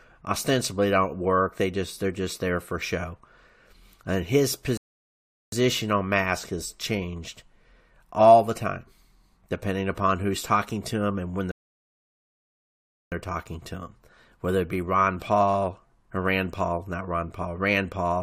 ostensibly don't work. They just, they're just there for show. And his position on mask has changed all the time, depending upon who's talking to him and when they're talking to him. Whether it be Ron Paul or Rand Paul, not Ron Paul, Rand Paul,